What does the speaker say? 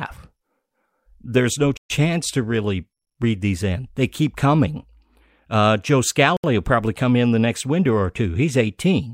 there's no chance to really read these in. They keep coming. Uh, Joe Scally will probably come in the next window or two. He's 18.